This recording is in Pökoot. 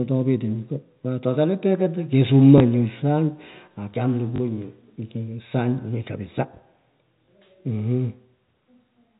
ato petei ko wolo atotole pekat, kesup maa nyu sany akeyam lokaoy nyu sany, kapisaa ummn,